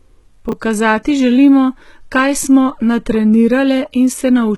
Pokazati želimo, kaj smo natrenirale in se